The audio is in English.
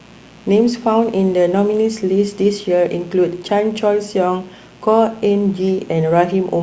names found in the nominees' list this year include Chan Choy Siong Khor Ean Ghee and Rahim